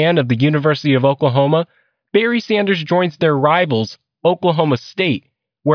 of the University of Oklahoma, Barry Sanders joins their rivals, Oklahoma State, where